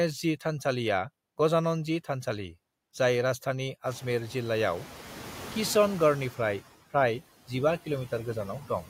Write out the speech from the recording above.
गणेश जी थानसालिया गजानन जी थानसालि जाय राजस्थाननि अजमेर जिल्लायाव किशनगढ़निफ्राय फ्राय 15 कि.मि. गोजानाव दं।